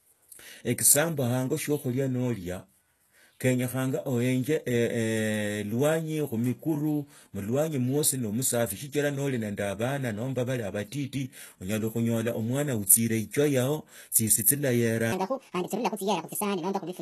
example hanyo shiokulia nolia kanyekhanga. Denge lwanyi khumikuru elwanyi mwosi na musafu sichira noli nende abana nomba bala abatiti onyala khunypla omwana otsire echo y abo khandi tsisi tsilayerangakho khandi tsirurakhe isiyerakhusahani nomba khubiruria